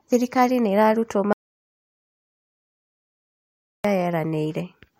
Thirikari nĩ irarutwo iria yeranĩire